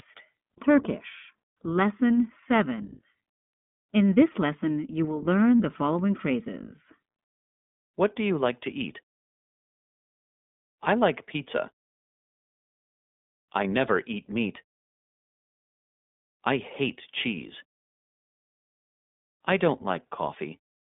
Turkish Lesson 7 In this lesson, you will learn the following phrases What do you like to eat? I like pizza. I never eat meat. I hate cheese. I don't like coffee.